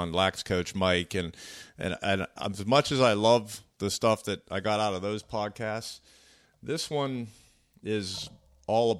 Lax Coach Mike, and and and as much as I love the stuff that I got out of those podcasts, this one is all